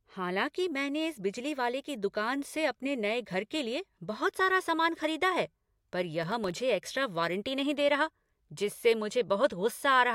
हालांकि मैंने इस बिजली वाले की दुकान से अपने नए घर के लिए बहुत सारे सामान खरीदा है, पर यह मुझे एक्स्ट्रा वारंटी नहीं दे रहा है जिससे मुझे बहुत गुस्सा आ रहा